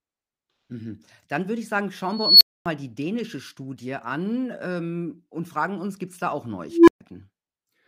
Mhm. Dann würde ich sagen, schauen nochmal die dänische Studie an, ähm, und fragen uns, gibt es da auch Neuigkeiten?